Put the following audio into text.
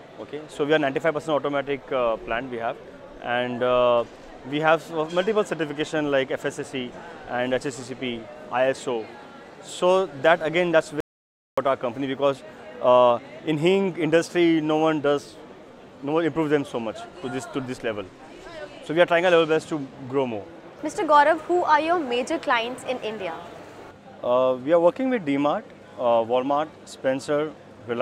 okay. So we are 95% automatic uh, plant we have, and uh, We have uh, multiple certification like FSSC and HACCP, ISO. So that again, that's very about our company because uh, in Hing industry, no one does, no one improves them so much to this, to this level. So we are trying our level best to grow more. Mr. Gaurav, who are your major clients in India? Uh, we are working with DMart, uh, Walmart, Spencer,